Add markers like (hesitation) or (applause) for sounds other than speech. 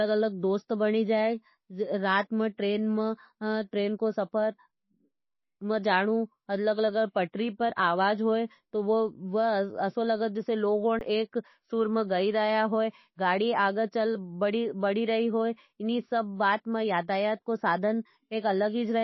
अलग-अलग दोस्त बनी जाए। रात में ट्रेन को सफर (hesitation) में जानू, अलग-अलग पटरी पर आवाज होई, तो वो असो लगत जैसे लोगों एक सूर में गाई रहा होई, गाडी आगचल बड़ी रही होई। इनी सब बात में यातायात को साधन एक अलग ही जा रहे,